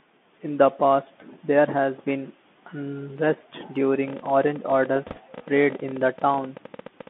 In the past, there has been unrest during Orange Order parades in the town.